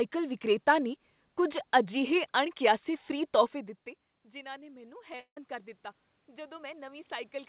Cycle ਵਿਕਰੇਤਾ ਨੇ ਕੁੱਝ ਅਜਿਹੇ ਅਣਕੀਆਸੇ ਫ੍ਰੀ ਤੋਹਫ਼ੇ ਦਿੱਤੇ ਜਿਨ੍ਹਾਂ ਨੇ ਮੈਨੂੰ ਹੈਰਾਨ ਕਰ ਦਿੱਤਾ ਜਦੋਂ ਮੈਂ ਨਵੀਂ ਸਾਈਕਲ ਖ਼ਰੀਦੀ।